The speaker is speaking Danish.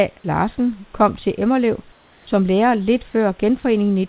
Larsen kom til Emmerlev som lærer lidt før genforeningen